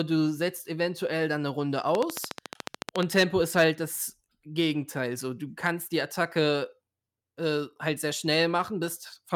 du setzt eventuell dann eine Runde aus. Und Tempo ist halt das Gegenteil. So, du kannst die Attacke äh, halt sehr schnell machen, bist